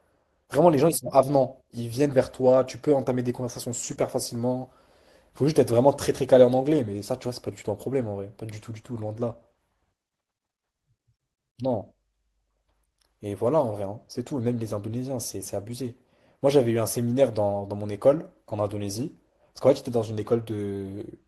Vraiment, les gens, ils sont avenants. Ils viennent vers toi, tu peux entamer des conversations super facilement. Faut juste être vraiment très très calé en anglais, mais ça, tu vois, c'est pas du tout un problème en vrai. Pas du tout, du tout, loin de là. Non. Et voilà, en vrai, hein. c'est tout. Même les Indonésiens, c'est c'est abusé. Moi, j'avais eu un séminaire dans, dans mon école, en Indonésie. Parce qu'en fait, j'étais dans une école de...